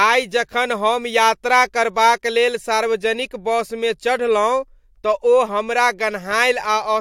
आइ जखन हम यात्रा करबाक लेल सार्वजनिक बसमे चढ़लहुँ तऽ ओ हमरा गन्हाएल आ